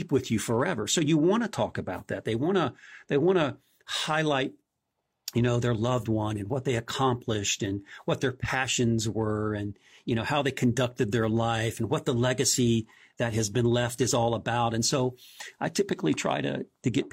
with you forever. So you want to talk about that. They want to they want to highlight you know their loved one and what they accomplished and what their passions were and you know how they conducted their life and what the legacy that has been left is all about and so i typically try to to get